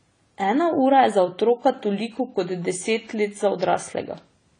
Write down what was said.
Ena ura je za otroka toliko kot deset let za odraslega.